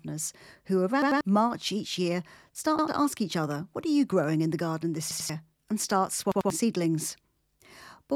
gardeners who, around March each year, start to ask each other, What are you growing in the garden this year? and start swapping seedlings. But